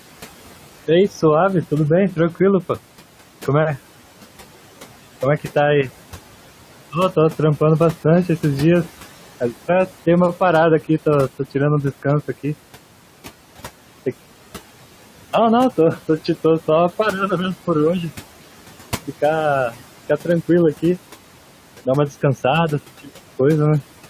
Ei, suave, tudo bem? Tranquilo, pô. Como é? Como é que tá aí? Tô, tô trampando bastante esses dias. Agora dei uma parada aqui, tô, tô tirando um descanso aqui. Tem- Não, não, tô, tô, te- tô só parando mesmo por hoje. Ficar, ficar tranquilo aqui, dar uma descansada, assistir alguma coisa, né?